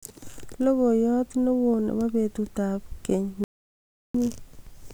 logoiyot newoo nebo betut ab ng'eny kwonyik